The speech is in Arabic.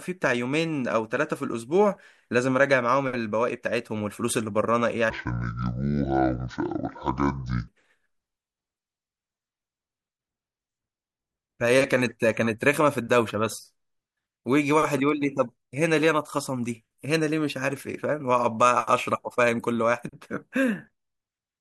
في بتاع يومين او ثلاثه في الاسبوع لازم اراجع معاهم البواقي بتاعتهم والفلوس اللي برانا ايه عشان يجيبوها ومش والحاجات دي فهي كانت كانت رخمه في الدوشه بس ويجي واحد يقول لي طب هنا ليه انا اتخصم دي هنا ليه مش عارف ايه فاهم واقعد بقى اشرح وافهم كل واحد